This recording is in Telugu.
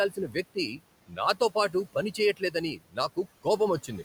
చేయ్యాల్సిన వ్యక్తి నాతో పాటు పని చెయ్యట్లేదని నాకు కోపమొచ్చింది.